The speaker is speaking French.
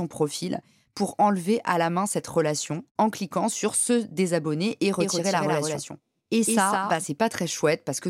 profil pour enlever à la main cette relation en cliquant sur se désabonner et retirer la relation. Et ça, bah c'est pas très chouette parce que